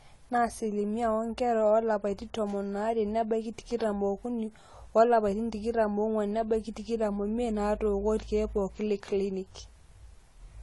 naaasilimia oonkera oolapaitin tomon aare nebaiki tikitam ookuni olapaitin tikitam oong'wan nebaiki tikitam oimiet naatooko irkee pooki le clinic